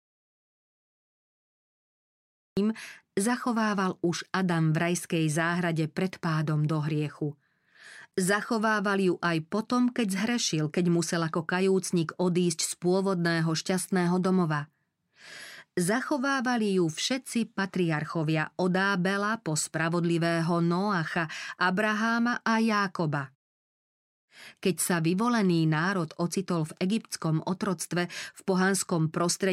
zachovával už Adam v rajskej záhrade pred pádom do hriechu. Zachovával ju aj potom, keď zhrešil, keď musel ako kajúcnik odísť z pôvodného šťastného domova. Zachovávali ju všetci patriarchovia od Ábela po spravodlivého Noacha, Abraháma a Jákoba. Keď sa vyvolený národ ocitol v egyptskom otroctve, v pohanskom prostredí